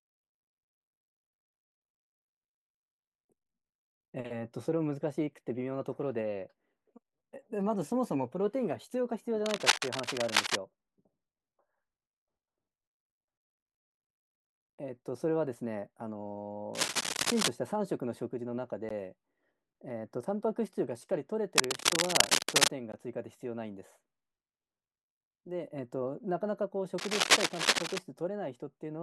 えっと、それも難しくて微妙なところで、でまずそもそもプロテインが必要か必要じゃないかっていう話があるんですよ。えっと、それはですね、あのーきちんとした3食の食事の中で、えっと、タンパク質がしっかり取れてる人は、プロテインが追加で必要ないんです。で、えっと、なかなかこう、食事でしっかりタンパク質取れない人っていうの